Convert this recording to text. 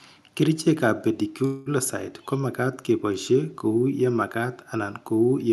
Kerichekab pediculicide komagat keboishe kou yemagat anan ko kou